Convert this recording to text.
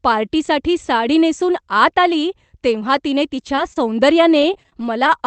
पार्टीसाठी साडी नेसून आत आली तेव्हा तिने तिच्या सौंदर्याने मला